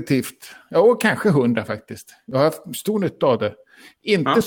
ja kanske hundra faktiskt. Jag har haft stor nytta av det. Inte ja.